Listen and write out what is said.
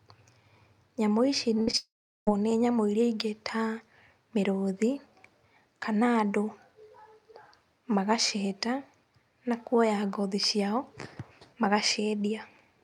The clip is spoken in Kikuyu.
Nyamũ ici nĩ nĩ nyamũ iria ingĩ ta mĩrũthi kana andũ magacĩhĩta na kuoya ngothi ciao, magaciendia.